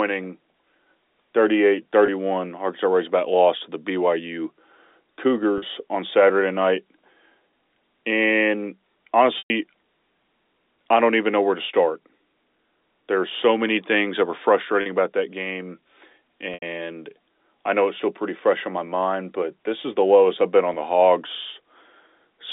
38 31 Arkansas Razorback loss to the BYU Cougars on Saturday night. And honestly, I don't even know where to start. There are so many things that were frustrating about that game, and I know it's still pretty fresh on my mind, but this is the lowest I've been on the Hogs